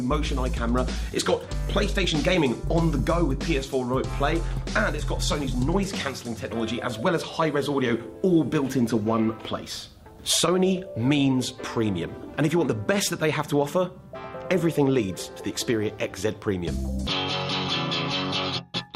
Motion Eye camera, it's got PlayStation gaming on the go with PS4 Remote Play, and it's got Sony's noise cancelling technology as well as high-res audio all built into one place. Sony means premium. And if you want the best that they have to offer, everything leads to the Xperia XZ Premium.